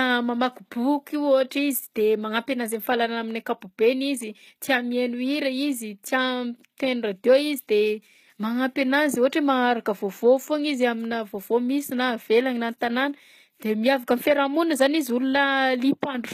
mamaky boky ohatra izy de magnampy anazy am'fahalalana amin'ny ankapobeny izy, tia mihaino hira izy, tia miteny radio izy de magnampy anazy ohatra hoe maharaka vaovao foagna izy aminà vaovao misy na avelany na an-tanàna. De miavaka am'fiarahamonina zany izy olona liam-pandrosoana.